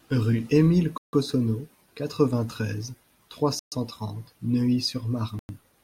Rue Émile Cossonneau, quatre-vingt-treize, trois cent trente Neuilly-sur-Marne